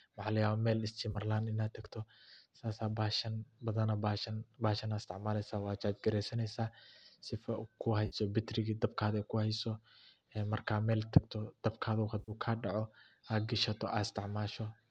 laan inaad tagto, bahashan ayaad isticmaleysa, dabka haduu kaa daco aad